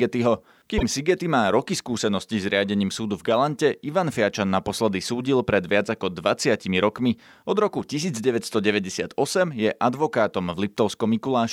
Sigetyho. Kým Sigety má roky skúsenosti s riadením súdu v Galante, Ivan Fiačan naposledy súdil pred viac ako 20 rokmi. Od roku 1998 je advokátom v Liptovskom Mikuláši.